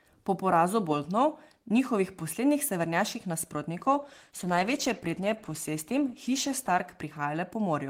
Po porazu Boltonov, njihovih poslednjih severnjaških nasprotnikov, so največje pretnje posestim hiše Stark prihajale po morju.